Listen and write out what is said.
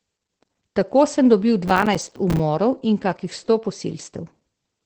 Tako sem dobil dvanajst umorov in kakih sto posilstev.